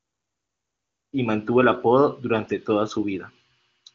siendo niño y mantuvo el apodo durante toda su vida.